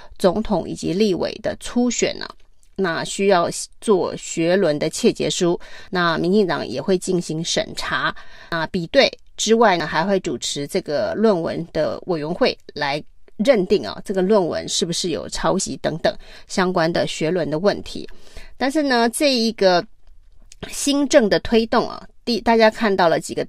总统以及立委的初选呢。那需要做学轮的切结书，那民进党也会进行审查，那比对之外呢，还会主持这个论文的委员会来认定啊，这个论文是不是有抄袭等等相关的学轮的问题。但是呢，这一个新政的推动啊，第大家看到了几个